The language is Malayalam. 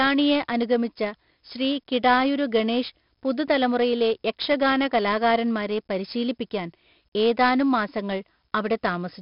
ചിറ്റാണിയെ അനുഗമിച്ച ശ്രീ കിടായുരു ഗണേഷ് പുതുതലമുറയിലെ യക്ഷഗാന കലാകാരന്മാരെ പരിശീലിപ്പിക്കാൻ ഏതാനും മാസങ്ങൾ അവിടെ താമസിച്ചു.